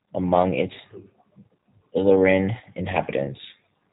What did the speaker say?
among its Illyrian inhabitants.